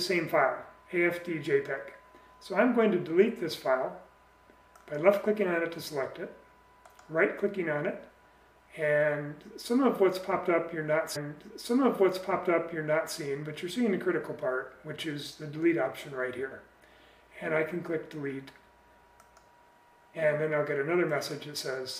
same file, AFDJPEG. So I'm going to delete this file by left-clicking on it to select it, right-clicking on it, and some of what's popped up you're not seeing, but you're seeing the critical part, which is the delete option right here. And I can click delete, and then I'll get another message that says,